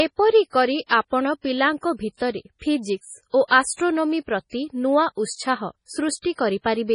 ଏପରି କରି ଆପଣ ପିଲାଙ୍କ ଭିତରେ ଫିଜିକ୍ସ ଓ ଆଷ୍ଟ୍ରୋନୋମି ପ୍ରତି ନୂଆ ଉତ୍ସାହ ସୃଷ୍ଟି କରିପାରିବେ ।